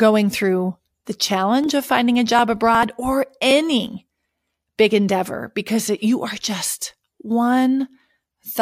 going through the challenge of finding a job abroad or any big endeavor because you are just one